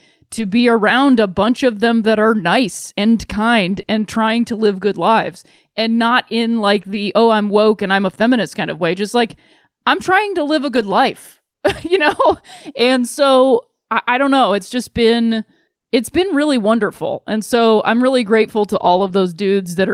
to be around a bunch of them that are nice and kind and trying to live good lives and not in like the, oh, I'm woke and I'm a feminist kind of way. Just like, I'm trying to live a good life, you know? And so I, I don't know. It's just been it's been really wonderful. And so I'm really grateful to all of those dudes that are